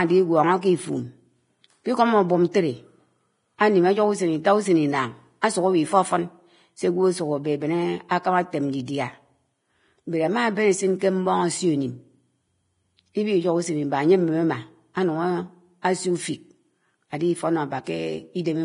áde īgwono̱ k̄e l̄fu̱m, l̄kpiko̱mo̱ ábob ñtelé ánim ájo̱ho̱ ũsen īta, ũsen īnan, ãsuk ãwifo̱fo̱ñ sẽ ãgwo̱ ãsuk abébén ákama átem ñdidiá, ámáben ásin k̄e mmo̱b ãsio̱ ãnim, īwijo̱k ũsen ība ánye amem ãma ánun àsio̱ ũfik ádifo̱no̱ ába ké īden